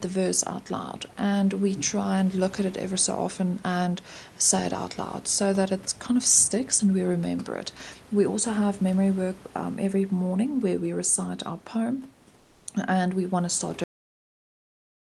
the verse out loud and we mm. try and look at it every so often and say it out loud so that it kind of sticks and we remember it. We also have memory work um, every morning where we recite our poem and we want to start doing